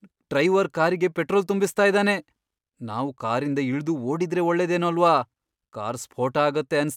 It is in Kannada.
ಡ್ರೈವರ್ ಕಾರಿಗೆ ಪೆಟ್ರೋಲ್ ತುಂಬಿಸ್ತಾ ಇದಾನೆ. ನಾವು ಕಾರಿಂದ ಇಳ್ದು ಓಡಿದ್ರೆ ಒಳ್ಳೇದೇನೋ ಅಲ್ವಾ? ಕಾರ್ ಸ್ಫೋಟ ಆಗತ್ತೆ